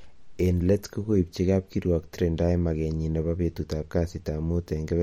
En let kogoipchi kap kiruok Trindae magenyin nebo betutab kasitab mut en